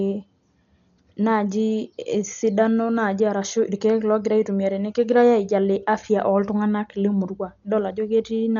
naaji esidano naaji arashu irkeek laaji logirai aitumia tene, kegirai ajali afya ooltung'anak le murua. Adol ajo keti